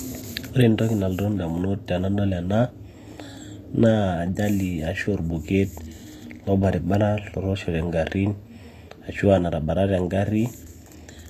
ore entoki nalotu indamunot tenadol ena naa ajali ashu orbuket lorbaribara lotooshote ingarrin ashua natabatate engarri